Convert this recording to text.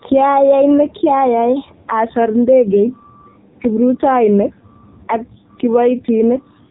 Kiayai ne kiayai, asor ndegeit, kiprutoinik ak kiboitinik".